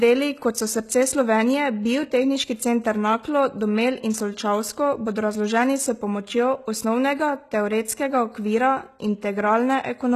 modeli, kot so Srce Slovenije, Biotehniški center Naklo, Domel in Solčavsko, bodo razloženi s pomočjo osnovnega teoretskega okvira integralne